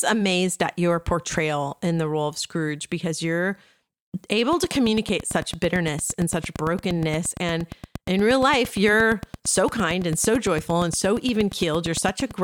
amazed at your portrayal in the role of Scrooge because you're able to communicate such bitterness and such brokenness. And in real life, you're so kind and so joyful and so even keeled. You're such a